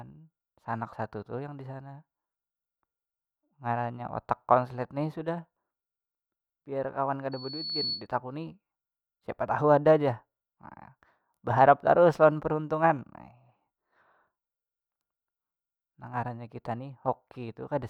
cuman sanak satu tu yang disana ngarannya otak konslet ni sudah biar kawan kada baduit gin ditakuni siapa tahu ada jar nah baharap tarus lawan peruntungan neh- nang ngarannya kita ni hoki tu kada